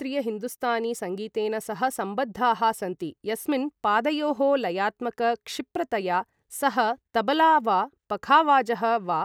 हिन्दुस्तानी सङ्गीतेन सह सम्बद्धाः सन्ति, यस्मिन् पादयोः लयात्मक क्षिप्रतया सह तबला वा पखावाजः वा